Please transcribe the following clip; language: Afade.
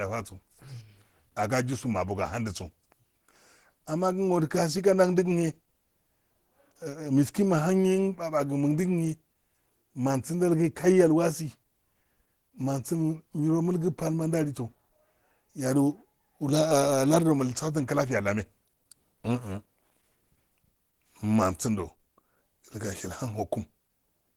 dafaso aga isoma aban aha diso amma kin ukasi ndudigihe miskin mahangyen papage ma kmundigihe mansindo ngi kaya ilwasi mansin nyiro mugi palma daliso yaro lard do mulsato klafiya lame masindo du igashe irham hokum